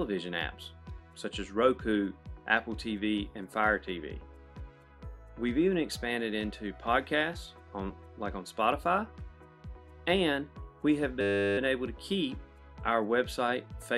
television apps such as Roku, Apple TV, and Fire TV. We've even expanded into podcasts on like on Spotify, and we have been able to keep our website,